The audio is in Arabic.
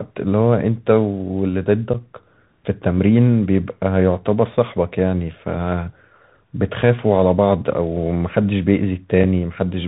اللي هو انت واللي ضدك في التمرين بيبقى يعتبر صاحبك يعني فبتخافوا على بعض او محدش بيأذي التاني محدش